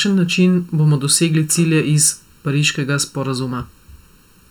način bomo dosegli cilje iz Pariškega sporazuma?